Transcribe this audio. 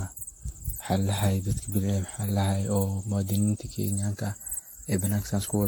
mxaladahay oo muwadinenika keenyanka aah ee banaka saas